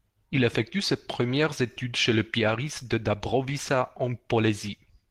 Il effectue ses premières études chez les piaristes de Dąbrowica, en Polésie.